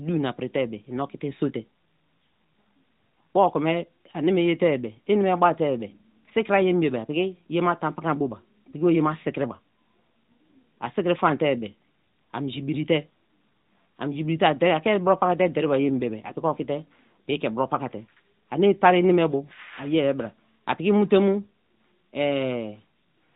du i na pri te be be ina ski te so te, wa oko me ani me ye te-e be, eneme ba te-e kebe sikrń me bebe, a piki ye ma tan pakan bo ba, piki bu ye ma sikri ba, a sikri faan te bebe a minji, brii te, a minji brii te â ke bro paka te mu derei mai emi bebe, a piki o ki te piki ke bro paka fe, anie tari ene me bu aye ba bra, a piki mu temu